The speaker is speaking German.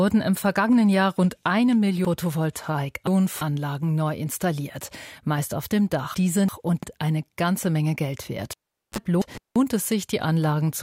wurden im vergangenen Jahr rund eine Million Photovoltaikanlagen neu installiert, meist auf dem Dach, und die sind eine ganze Menge Geld wert. Deshalb lohnt es sich, die Anlagen zu